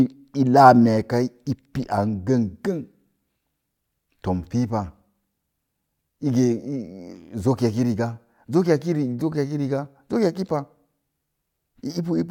i i laa mee kai i i pi ang gə gəg toms pi pa i gə gə bok yaki rii zok yaki riza zok yaki pa ii